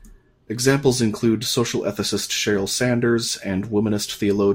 Examples include social ethicist Cheryl Sanders and womanist theologian